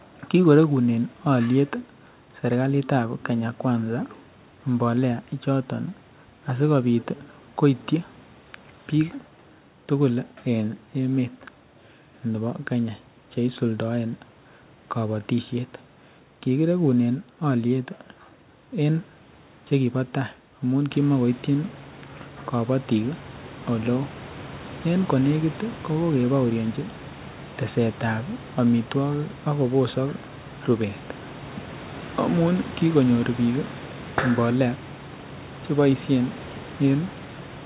kikorekunen olliet sirkali tab Kenya kwanza mbolea ichito asikopit koityi bik tukuk en emet nebo Kenya cheisuldoen kobotishet . Kikorekunen olliet en chekibo tai amun kimokoityi kobotik kii ole. En konekit ki ko kokebooinchi tesetab omitwokik ak kobosok rubet amun kokonyor bik mbolea cheboishen en